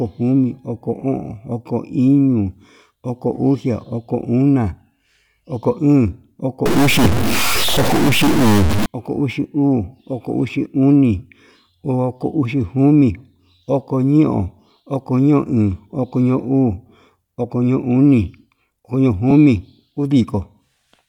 komi, oko o'on, oko uxea, oko ona, oko íín, oko uxi, oko uxi iin, oko uxi uu, oko uxi oni, oko uxi komi, oko ñeon, oko ñeon iin, oko ñeon uu, oko ñeon oni, oko ñeon komi, udiko.